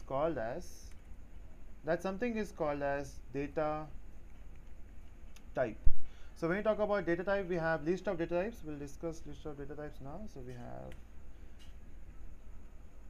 called as that something is called as data type so when we talk about data type we have list of data types we'll discuss list of data types now so we have